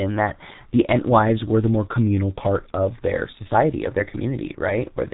that the Entwives were the more communal part of their society, of their community, right? Where